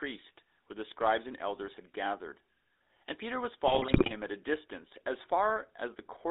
priest, where the scribes and elders had gathered. And Peter was following him at a distance, as far as the